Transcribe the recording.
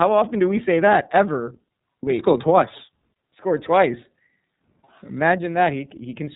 How often do we say that ever? Lately? He scored twice. Scored twice. Imagine that he he can